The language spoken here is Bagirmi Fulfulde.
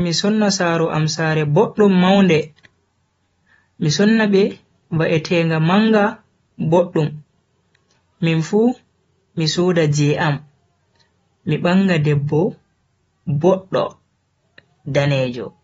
mi sonna saaro am sare boddum maunde, mi sonna be va'etenga manga boddum, minfu mi soda je am, mi banga debbo boddo danejo